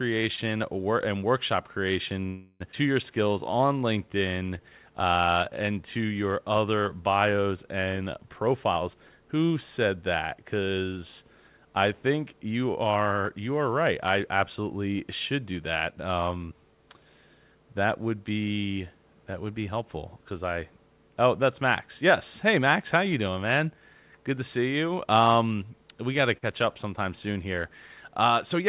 creation or, and workshop creation to your skills on LinkedIn uh, and to your other bios and profiles. Who said that? Because I think you are you are right. I absolutely should do that. Um, that would be that would be helpful because I Oh, that's Max. Yes. Hey, Max. How you doing, man? Good to see you. Um, we got to catch up sometime soon here. Uh, so yeah.